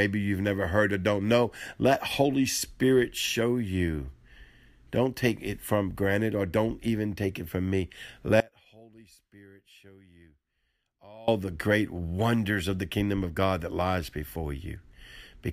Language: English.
maybe you've never heard or don't know. Let Holy Spirit show you. Don't take it from granted or don't even take it from me. Let the great wonders of the kingdom of God that lies before you